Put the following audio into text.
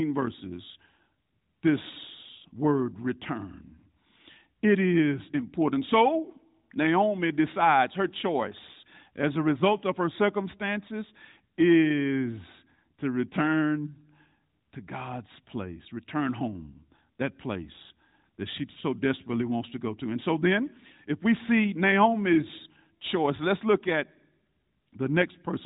verses this word return. It is important. So, Naomi decides her choice as a result of her circumstances is to return to God's place, return home, that place that she so desperately wants to go to. And so then, if we see Naomi's choice, let's look at the next person,